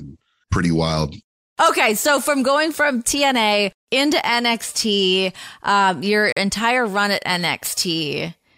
been pretty wild. Okay, so from going from TNA into NXT, um, your entire run at NXT